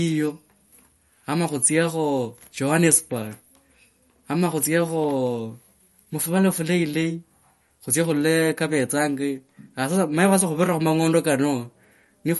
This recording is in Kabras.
hiyo ama khutsiekho johannesburg ama khutsiekho mufuvala fulayi layi khutsie khulole kavetsangeya aah sasa omanye sasa khuvira khu mang’ondo kano nifwo